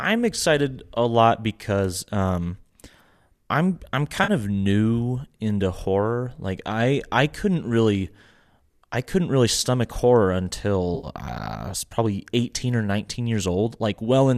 I'm excited a lot because um, I'm I'm kind of new into horror. Like I I couldn't really I couldn't really stomach horror until uh, I was probably 18 or 19 years old, like well into